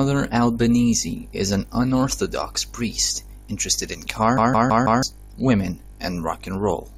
Albinizi is an unorthodox priest, interested in cars, women and Rock and Roll.